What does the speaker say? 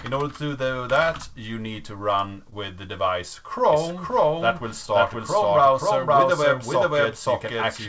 In order to do that, you need to run with the device Chrome. That will start a Chrome browser with a WebSocket so you can actually